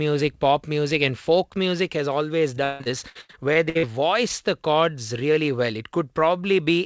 music, pop music, and folk music has always done this, where they voice the chords really well. It could probably be